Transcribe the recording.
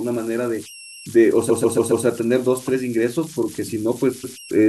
alguna manera de, de, o sea, tener dos, tres ingresos, porque si no, pues es,